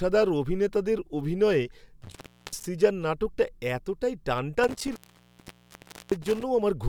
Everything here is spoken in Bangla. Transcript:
পেশাদার অভিনেতাদের অভিনয়ে সিজার' নাটকটা এতটাই টানটান জন্যও আমার